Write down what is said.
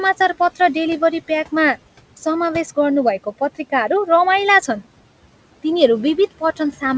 समाचारपत्र डेलिभरी प्याकमा समावेश गर्नुभएको पत्रिकाहरू रमाइला छन्। तिनीहरू विविध पठन